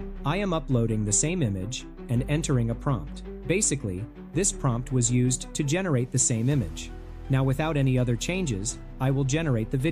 I am uploading the same image and entering a prompt. Basically, this prompt was used to generate the same image. Now without any other changes, I will generate the